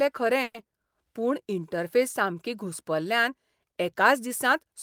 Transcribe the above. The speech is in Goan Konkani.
खरें, पूण इंटरफेस सामकी घुस्पल्ल्यान एकाच दिसांत